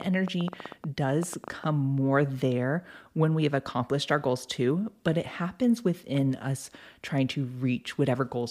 energy does come more there when we have accomplished our goals too, but it happens within us trying to reach whatever goals